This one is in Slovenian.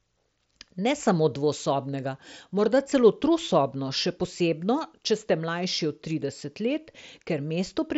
Ne samo dvosobnega, morda celo trosobno, še posebno če sta mlajši od trideset let, ker mesto